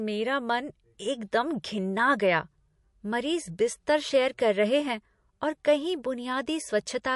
मेरा मन एकदम घिना गया। मरीज बिस्तर शेयर कर रहे हैं और कहीं बुनियादी स्वच्छता